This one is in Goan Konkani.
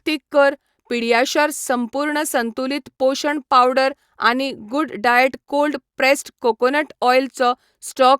कर, पीडियाश्योर संपूर्ण संतुलित पोशण पावडर आनी good diet cold pressed coconut oil चो स्टॉक